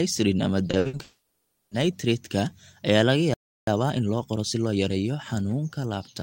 ama dawooyinka nitrate-ka ayaa laga yaabaa in loo qoro si loo yareeyo xanuunka laabta.